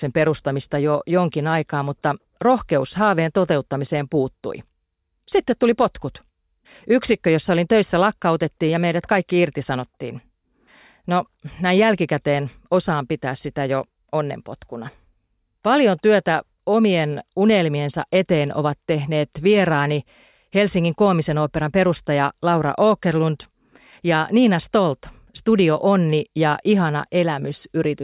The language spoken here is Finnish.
perustamista jo jonkin aikaa, mutta rohkeus haaveen toteuttamiseen puuttui – sitten tuli potkut. Yksikkö, jossa olin töissä, lakkautettiin ja meidät kaikki irtisanottiin. No, näin jälkikäteen osaan pitää sitä jo onnenpotkuna. Paljon työtä omien unelmiensa eteen ovat tehneet vieraani Helsingin koomisen operan perustaja Laura Åkerlund ja Niina Stolt, Studio Onni ja Ihana elämysyritysten